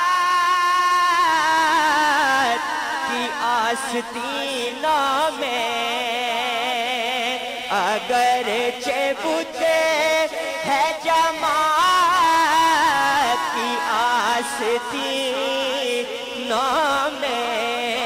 کی نو میں ہے جماعت کی آستی نام